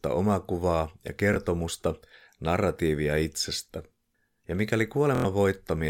omakuvaa ja kertomusta, narratiivia itsestä. Ja mikäli kuoleman voittaminen,